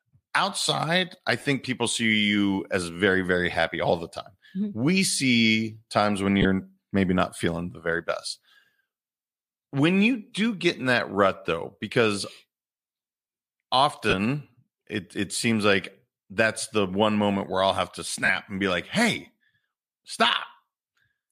Outside, I think people see you as very, very happy all the time. Mm-hmm. We see times when you're maybe not feeling the very best. When you do get in that rut, though, because often it, it seems like that's the one moment where I'll have to snap and be like, hey, stop.